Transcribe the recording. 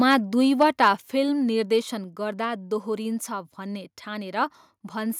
दुईवटा फिल्म निर्देशन गर्दा दोहोरिन्छ भन्ने ठानेर